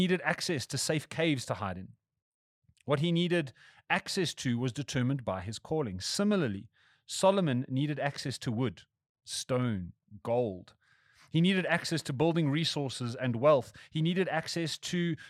needed access to safe caves to hide in. What he needed access to was determined by his calling. Similarly, Solomon needed access to wood, stone, gold. He needed access to building resources and wealth. He needed access to,